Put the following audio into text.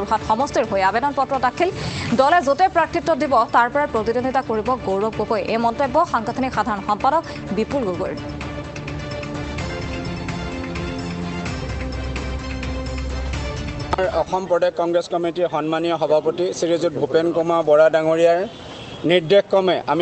যোৰহাট সমষ্টিৰ হৈ আবেদন পত্ৰ দাখিল দলে য'তে প্ৰাৰ্থিত্ব দিব তাৰ পৰা প্ৰতিদ্বন্দ্বিতা কৰিব গৌৰৱ গগৈ এই মন্তব্য সাংগঠনিক সাধাৰণ সম্পাদক বিপুল গগৈৰ অসম প্ৰদেশ কংগ্ৰেছ কমিটিৰ সন্মানীয় সভাপতি শ্ৰীযুত ভূপেন কুমাৰ বৰা ডাঙৰীয়াৰ নিৰ্দেশক্ৰমে আমি